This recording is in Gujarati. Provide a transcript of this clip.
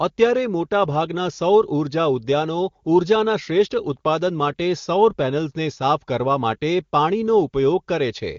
અત્યારે મોટા ભાગના સૌર ઉર્જા ઉદ્યાનો ઉર્જાના શ્રેષ્ઠ ઉત્પાદન માટે સૌર પૅનલ્સને સાફ કરવા માટે પાણીનો ઉપયોગ કરે છે.